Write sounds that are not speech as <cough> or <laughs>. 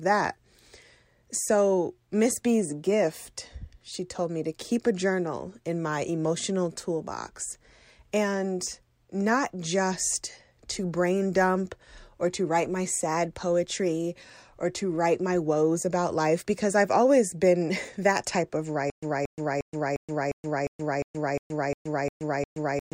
that. So Miss B's gift she told me to keep a journal in my emotional toolbox and not just to brain dump or to write my sad poetry or to write my woes about life because I've always been <laughs> that type of writer.